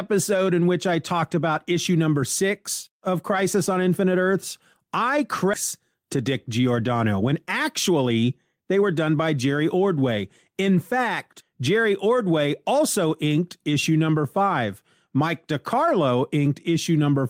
episode in which I talked about issue number six of Crisis on Infinite Earths, I credited inks to Dick Giordano when actually they were done by Jerry Ordway. In fact, Jerry Ordway also inked issue number five. Mike DeCarlo inked issue number